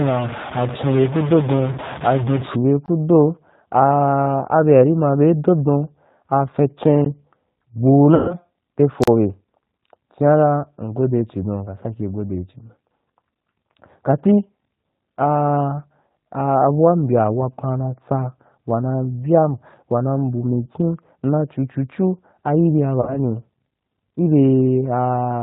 ra atswen be ku dodon aʒin tsu be ku do a abe wari ma be dohdon afintswen gba u be fe be chua ra mgode yi chidon kati abua mbya wapan na tsa wana vyam wana mbu mikyim m nai chu chu chu ayiria baani, ibe a